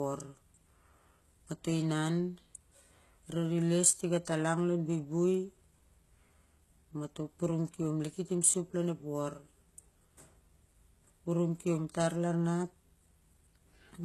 wor, mato inah ririles tigatalng lon buibui ap matoh purim kioni timsup lon ep wor purim kiom tar i lar na ap